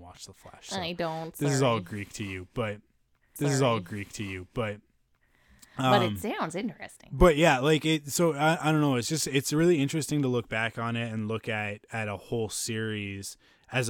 watch the flash so i don't sorry. this is all greek to you but but um, it sounds interesting. But yeah, like it. So I, I don't know. It's just it's really interesting to look back on it and look at at a whole series as